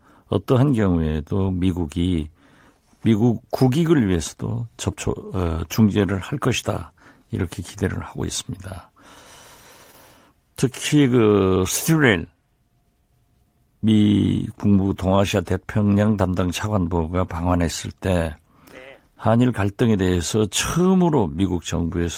어떠한 경우에도 미국이 미국 국익을 위해서도 접촉 어, 중재를 할 것이다 이렇게 기대를 하고 있습니다. 특히 그 스티렐 미 국무 동아시아 태평양 담당 차관보가 방한했을 때 한일 갈등에 대해서 처음으로 미국 정부에서